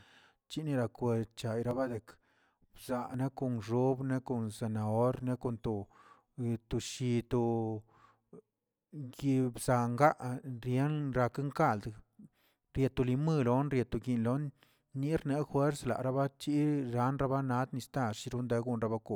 chinarakwe chayra badek bzaa na kon xobna kon zanahor na kon to etosshido kibsangaꞌa rian riakakaꞌ riato limon rieto yinꞌlon nirna juerslaa bachir ranrabana nistash shironrango rabakop.